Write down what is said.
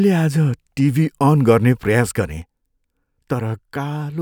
आज TV on गर्ने प्रयास गरेँ तर कालो